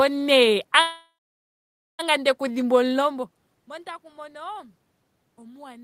nee. ando ndeku dhimbwa omulombo. Montaku mono nee omuuwanawa